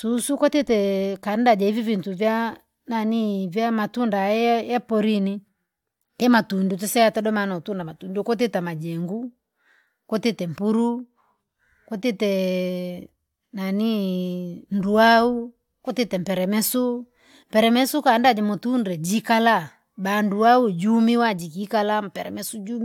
Susu kwatite kanda jaive vintu vyaa nanii vyamatunda yea- yaporini, imatunda tuseye yatedoma nutu namatunda ukutite amajengu; kutite mpuru, kutitee nanii ndwau, kutite mperemesu, mperemesu ukanda jimutundre jikala, banduau jumiwa jikikala mperemesu jumiwa